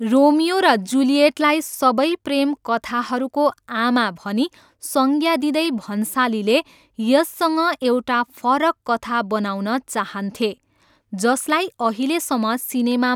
Romeo र जुलिएटलाई 'सबै प्रेम कथाहरूको आमा' भनी संज्ञा दिँदै भन्सालीले यससँग एउटा फरक कथा बनाउन चाहन्थे, जसलाई अहिलेसम्म सिनेमामा